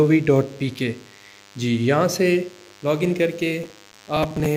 we dot P K जी यहाँ से लॉगिन करके आपने